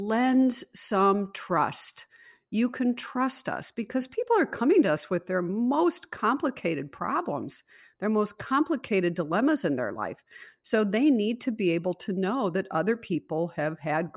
lends some trust. You can trust us because people are coming to us with their most complicated problems, their most complicated dilemmas in their life. So they need to be able to know that other people have had